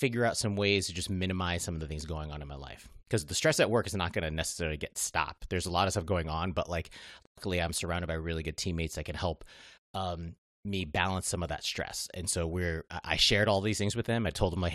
figure out some ways to just minimize some of the things going on in my life because the stress at work is not going to necessarily get stopped. There's a lot of stuff going on, but like luckily I'm surrounded by really good teammates that can help um, me balance some of that stress. And so we're I shared all these things with them. I told them like,